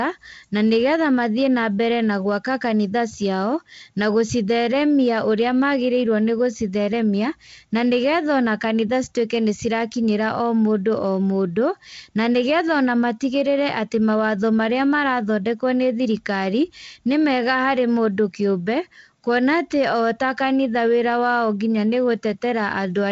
nanĩgetha mthiĩ nambere na gwaka kanitha ciao, na gũcitheremia ũrĩa magĩrĩirwo nĩ gũcitheremia, na nĩgetha kanitha citwĩke nĩcirakinyĩra o mũndũ o mũndũ, na nĩgeth aona matigĩrĩre atĩ, mawatho marĩa marathondekwo nĩ thirikari, nĩ mega harĩ mũndũ kĩũmbe, kuona atĩ o ta kanitha wĩra wao nginya nĩ gũtetera andũ